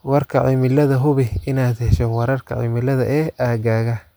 Warka Cimilada Hubi inaad hesho wararka cimilada ee aaggaaga.